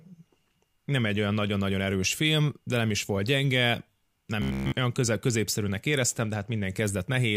nem egy olyan nagyon-nagyon erős film, de nem is volt gyenge, nem, nem olyan közel, középszerűnek éreztem, de hát minden kezdet nehéz.